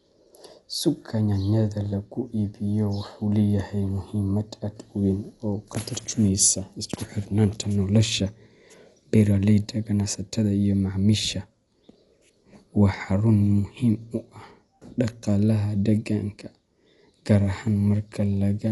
Suuqa yaanyada lagu iibiyo wuxuu leeyahay muhiimad aad u weyn oo ka tarjumaysa isku xirnaanta nolosha beeraleyda, ganacsatada, iyo macaamiisha. Waa xarun muhiim u ah dhaqaalaha deegaanka, gaar ahaan marka laga